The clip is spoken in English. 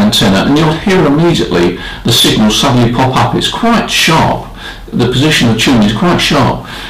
antenna and you'll hear immediately the signal suddenly pop up. It's quite sharp. The position of tuning is quite sharp.